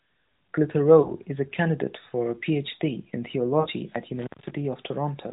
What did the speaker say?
Clitheroe is a candidate for a Ph.D. in Theology at University of Toronto.